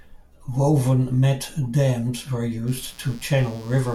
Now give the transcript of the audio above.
Woven mat dams were used to channel river